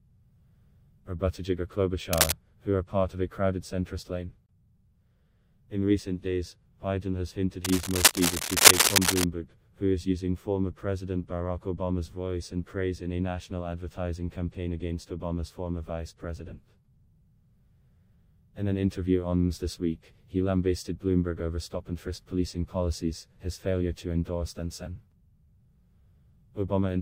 Or Buttigieg or Klobuchar, who are part of a crowded centrist lane? In recent days, Biden has hinted he's most eager to take on Bloomberg, who is using former President Barack Obama's voice and praise in a national advertising campaign against Obama's former vice president. In an interview on MMS this week, he lambasted Bloomberg over stop and frisk policing policies, his failure to endorse Densen. Obama in